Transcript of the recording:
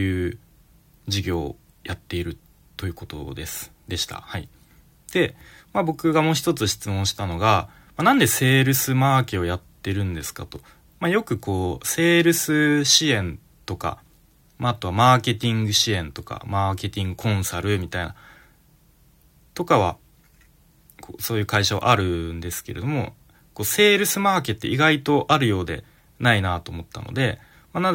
いう事業をやっているということです。でした。はい。で、まあ、僕がもう一つ質問したのが、まあ、なんでセールスマーケをやってるんですかと。まあ、よくこう、セールス支援とか、まあ、あとはマーケティング支援とか、マーケティングコンサルみたいな、とかは、そういう会社はあるんですけれども、こうセールスマーケって意外とあるようで、ないなと思ったので、まあ、な